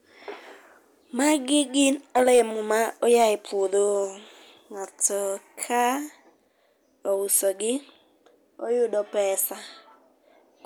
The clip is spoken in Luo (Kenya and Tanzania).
Magi gi olemo ma oaye puodho, ngato ka ouso gi oyudo pesa,